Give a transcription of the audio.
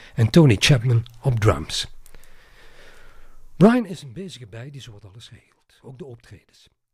en Tony Chapman op drums. Brian is een bezige bij die zowat alles regelt, ook de optredens.